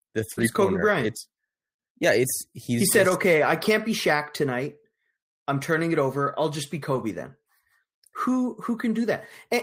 the three it's Kobe Bryant. It's yeah, it's he just, said, okay, I can't be Shaq tonight. I'm turning it over. I'll just be Kobe then who who can do that? And,